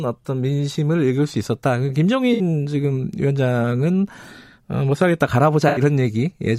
어떤 민심을 읽을 수 있었다. 그 김종인 지금 위원장은 어, 못 살겠다, 갈아보자, 이런 얘기